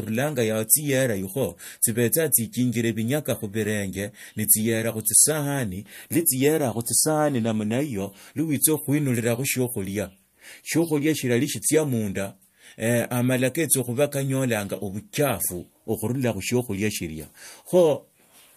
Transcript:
tsiruranga yahoo tsiyere ikhwa khutsisahani iwo tsiyera khutsisahani namna hiyo iwo shitsa munda amala ketsa khuba kanyolanga obuchafu okhuruta khu shiokhulia shila kho